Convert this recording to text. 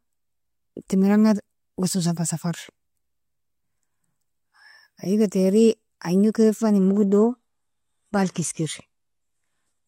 temer'anga wesosa fa safarr, fa ighatairi ayin juu kirefan in mugido balk iskir,